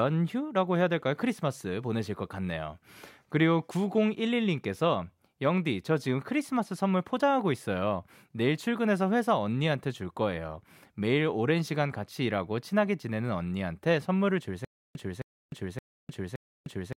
연휴라고 해야 될까요? 크리스마스 보내실 것 같네요. 그리고 9011님께서 영디, 저 지금 크리스마스 선물 포장하고 있어요. 내일 출근해서 회사 언니한테 줄 거예요. 매일 오랜 시간 같이 일하고 친하게 지내는 언니한테 선물을 줄